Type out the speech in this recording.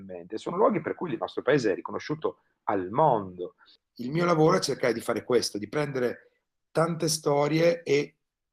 sono luoghi per cui il nostro paese è riconosciuto al mondo. Il mio lavoro è cercare di fare questo, di prendere tante storie e